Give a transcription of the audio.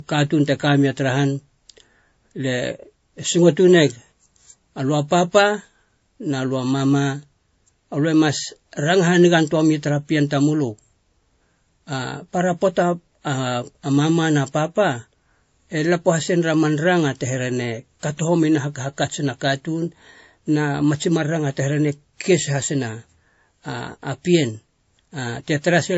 katuun te ka mia tara han, alia e singo tu neg, alu a papa na lu a mama alue mas ranga hanigan toa mia tara pien tamölö. A para poata a mama na papa e lapo has ner a man ranga te here ne kato homiena hakhakatsina a katuun na matsi ranga te kus hasena a- a pien a te tara sila